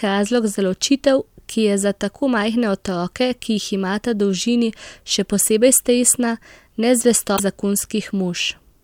razlog za ločitev, ki je za tako majhne otroke, ki jih imata družini, še posebej stresna, nezvestoba zakonskih mož.